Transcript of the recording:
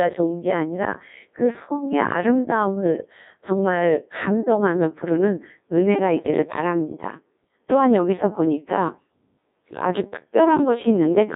좋은 게 아니라 그 성의 아름다움을 정말 감동하며 부르는 은혜가 있기를 바랍니다. 또한 여기서 보니까 아주 특별한 것이 있는데